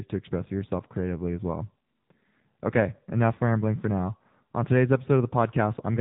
to express yourself creatively as well. Okay, enough rambling for now. On today's episode of the podcast, I'm going